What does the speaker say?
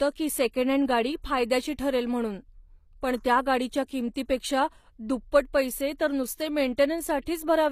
की second hand गाडी फायद्याची ठरेल म्हणून, पण त्या गाडीच्या किमतीपेक्षा दुप्पट पैसे तर नुसते मेंटेनन्ससाठीच भरावे